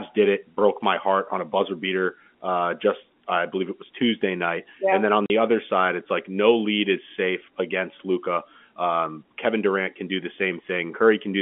did it. Broke my heart on a buzzer beater. Uh, just I believe it was Tuesday night. Yeah. And then on the other side, it's like no lead is safe against Luka. Um, Kevin Durant can do the same thing. Curry can do